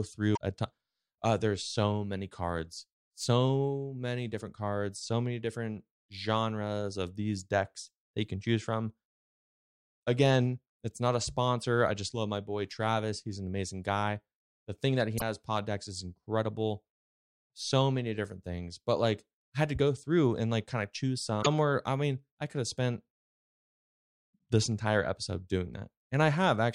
through a time uh, there's so many cards, so many different cards, so many different genres of these decks that you can choose from. Again, it's not a sponsor. I just love my boy Travis. He's an amazing guy. The thing that he has, Poddecks, is incredible. So many different things. But like, I had to go through and like kind of choose some. Some were, I mean, I could have spent this entire episode doing that. And I have actually